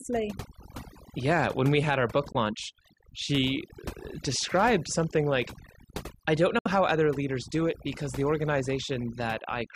Lee. Yeah, when we had our book launch, she uh, described something like, "I don't know how other leaders do it because the organization that I